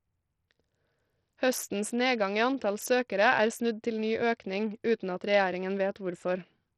Høstens nedgang i antall søkere er snudd til ny økning , uten at regjeringen vet hvorfor.